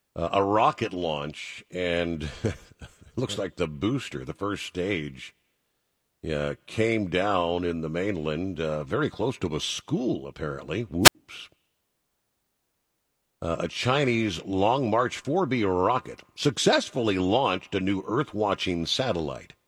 uh, a rocket launch, and looks like the booster, the first stage, yeah, came down in the mainland uh, very close to a school, apparently. Whoops. Uh, a Chinese Long March 4B rocket successfully launched a new Earth watching satellite